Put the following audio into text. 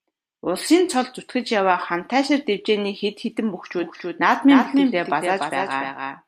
Улсын цолд зүтгэж яваа Хантайшир дэвжээний хэд хэдэн бөхчүүд наадмын бэлтгэлээ базааж байгаа.